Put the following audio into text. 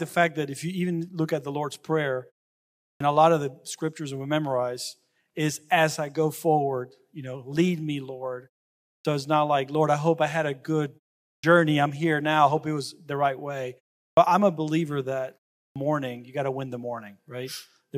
the fact that if you even look at the Lord's Prayer and a lot of the scriptures that we memorize, is as I go forward, you know, lead me, Lord. So it's not like, Lord, I hope I had a good journey. I'm here now. I hope it was the right way. So I'm a believer that the morning, you got to win the morning, right?